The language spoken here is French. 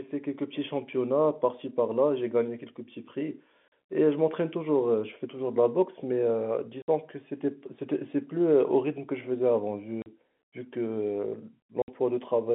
fait quelques petits championnats par-ci par-là, j'ai gagné quelques petits prix. Et je m'entraîne toujours, euh, je fais toujours de la boxe, mais euh, disons que c'était, c'était, c'est plus euh, au rythme que je faisais avant, vu, vu que euh, l'emploi de travail